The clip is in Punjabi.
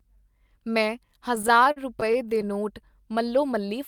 ਮੈਂ ਹਜ਼ਾਰ ਰੁਪਏ, ਦੇ ਨੋਟ ਮਲਵੋਮਲੀ